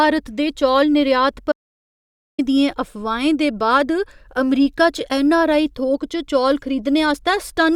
भारत दे चौल निर्यात दियें अफवाहें दे बाद अमरीका च ऐन्नआरआई थोक च चौल खरीदने आस्तै सटन्न